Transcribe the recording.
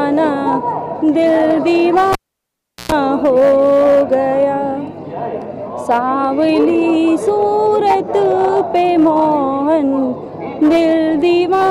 दिल दीवाना सावली सूरत पे मोहन दिल